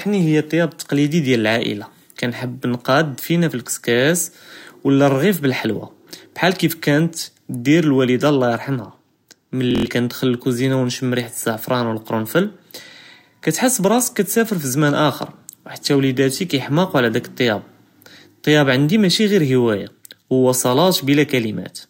היא לטיאב לתקלידי דיאל לעאילה כנחב נקאד לדפינה פי לכסקאס ולא ר׳עיף בלהלוויא בהאל כיף כאנת דיר לואלידה אללה ירחמהא ملي כנדחל לכוזינה ו נשמ ריחה לזעפראן ו לקרנפל כתחס בראסכ כצאפר פי זמאן אכר ו hatta ולידתי כיחמאקו עלא דאכ לטיאב לטיאב ענדִי משי ע׳יר להואיא הו צלאה בלא כלמאת.